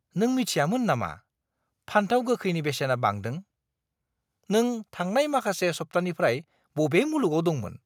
नों मिथियामोन नामा फानथाव गोखैनि बेसेना बांदों? नों थांनाय माखासे सप्तानिफ्राय बबे मुलुगाव दंमोन?